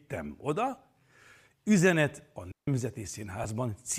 vittem oda, üzenet a Nemzeti Színházban